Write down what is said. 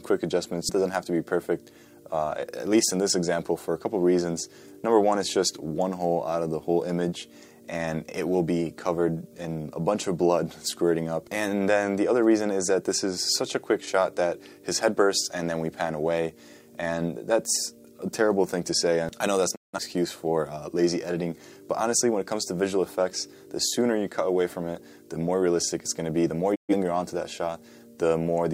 quick adjustments. It doesn't have to be perfect, uh, at least in this example, for a couple reasons. Number one, it's just one hole out of the whole image and it will be covered in a bunch of blood squirting up. And then the other reason is that this is such a quick shot that his head bursts and then we pan away. And that's a terrible thing to say, I know that's excuse for uh, lazy editing, but honestly, when it comes to visual effects, the sooner you cut away from it, the more realistic it's gonna be. The more linger onto that shot, the more